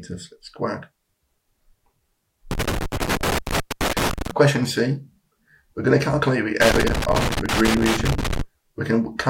squared. For question C, we're going to calculate the area of the green region. We can